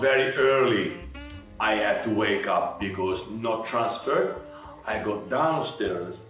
very early. I have to wake up because not transferred. I go downstairs.